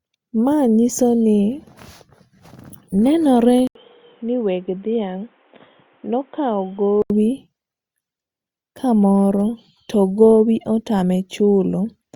ma nyisoni nenore ni we dhiang' nokawo gowi kamoro togowi otame chulo,